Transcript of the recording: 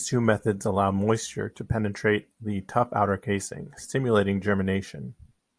two methods allow moisture to penetrate the tough outer casing, stimulating germination.